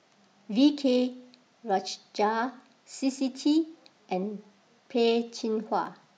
V K Rajah C C T and Peh Chin Hua